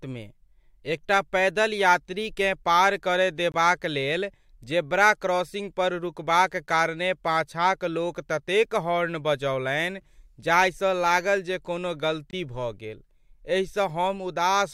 एकटा पैदल यात्रीकेँ पार करय देबाक लेल जेब्रा क्रॉसिंग पर रुकबाक कारणेँ पाँछाक लोक ततेक हॉर्न बजौलनि जाहिसँ लागल जे कोनो गलती भऽ गेल। एहिसँ हम उदास